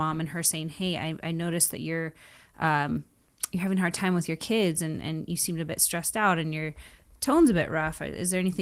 mom and her saying, Hey, I, I noticed that you're um, you're having a hard time with your kids and, and you seemed a bit stressed out and your tone's a bit rough. Uh, is there anything